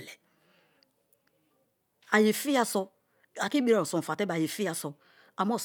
a ye fiya so, a ke birie be oson fate be-e aye fiya so, a mu̱